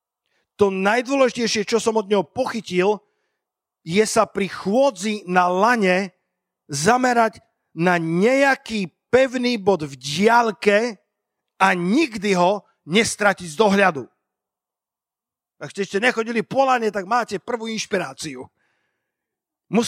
To najdôležitejšie, čo som od neho pochytil, je sa pri chôdzi na lane zamerať na nejaký pevný bod v diálke, a nikdy ho nestratiť z dohľadu. Ak ste ešte nechodili polanie, tak máte prvú inšpiráciu.